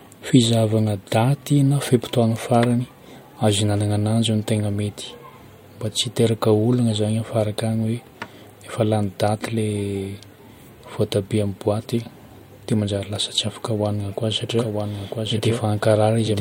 Fizahavagna daty na fe-potoagno farany azo ihignanana ananjy no tegna mety. Mba tsy hiteraka olagna zagny igny fa araka ny hoe efa lany daty ilay voatabia amin'ny boaty dia manjary lasa tsy afaka hohagnina koa satria mety efa hankarary izy